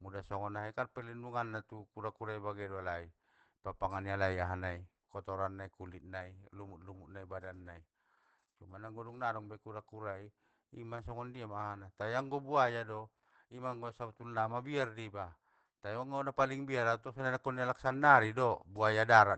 Mula songon ahai kan perlindungan na tu kura kura i bage do alai, papangani alai ahanai kotoran nai kulit nai lumut lumut na ibadan nai. Manombo dung nadong be kura kurai, ima songondia ma ahama, tai anggo buaya do, ima anggo sabetulna mabiar do iba, te anggo napaling biar au tong songon nai dokon alak sannari do, buaya darat